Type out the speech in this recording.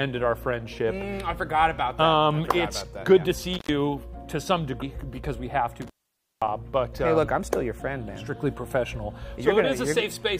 ended our friendship. Mm, I forgot about that. Um, it's that, good yeah. to see you to some degree because we have to job. But hey, um, look, I'm still your friend, man. Strictly professional. You're so gonna, it is a safe space